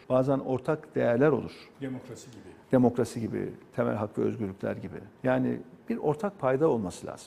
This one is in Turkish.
bazen ortak değerler olur. Demokrasi gibi. Demokrasi gibi, temel hak ve özgürlükler gibi. Yani bir ortak payda olması lazım.